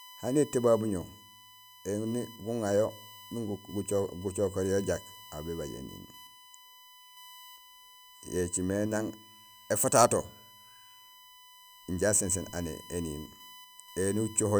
hani étubabiño éni guŋa yo miin gucokoor yo jak aw bébaj éniin, yo écimé nang éfatato inja asinséén aan éniin. Éni ucoho